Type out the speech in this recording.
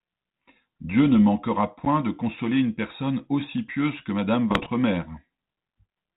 Dieu ne manquera point de consoler une personne aussi pieuse que Madame votre Mère.